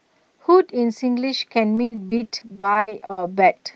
hoot in Singlish can mean beat buy or bet